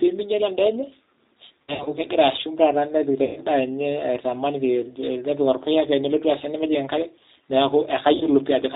pee minyiala endaa enye neeku kegira ashum nepik orpuya paa tenesha nemejing enkare neeku ekayiolo Ajo